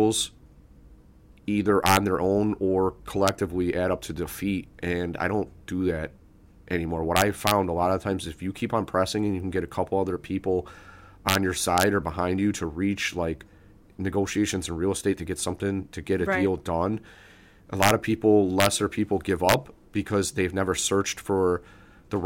either on their own or collectively add up to defeat. And I don't do that anymore. What I found a lot of times, if you keep on pressing and you can get a couple other people on your side or behind you to reach like negotiations in real estate to get something to get a right. deal done, a lot of people, lesser people, give up because they've never searched for the